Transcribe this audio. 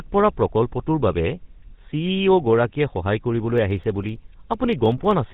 পৰা প্ৰকল্পটোৰ বাবে চি.ই.অ’. গৰাকীয়ে সহায় কৰিবলৈ আহিছে বুলি আপুনি গম পোৱা